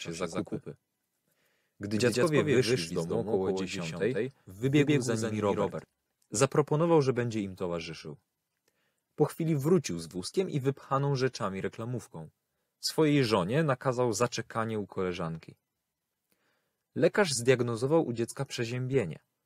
czasie zakupy. Gdy dziadkowie wyszli z domu około dziesiątej, wybiegł za nimi Robert. Zaproponował, że będzie im towarzyszył. Po chwili wrócił z wózkiem i wypchaną rzeczami reklamówką. Swojej żonie nakazał zaczekanie u koleżanki. Lekarz zdiagnozował u dziecka przeziębienie –